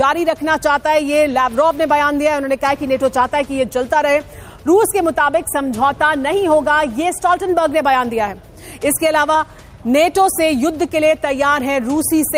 जारी रखना चाहता है ये लैवरोव ने बयान दिया है उन्होंने कहा कि नेटो चाहता है कि ये चलता रहे रूस के मुताबिक समझौता नहीं होगा ये स्टॉल्टनबर्ग ने बयान दिया है इसके अलावा नेटो से युद्ध के लिए तैयार है रूसी